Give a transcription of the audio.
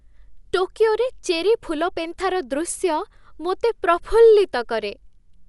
ଟୋକିଓରେ ଚେରି ଫୁଲପେନ୍ଥାର ଦୃଶ୍ୟ ମୋତେ ପ୍ରଫୁଲ୍ଲିତ କରେ